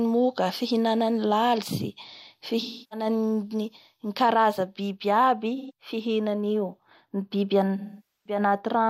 moka fihinanay lalitsy, fihinanay ny karaza mibiby aby fihinany io, biby an- anty rano